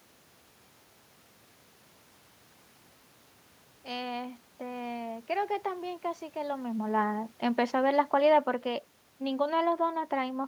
Este, creo que también casi que lo mismo, la empecé a ver las cualidades porque ninguno de los dos nos atraímos